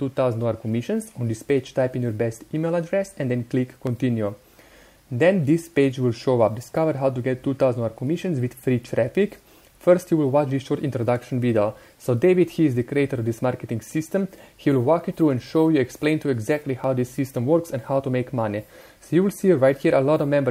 $2,000 commissions. On this page, type in your best email address and then click continue. Then this page will show up. Discover how to get $2,000 commissions with free traffic. First, you will watch this short introduction video. So David, he is the creator of this marketing system. He will walk you through and show you, explain to you exactly how this system works and how to make money. So you will see right here, a lot of members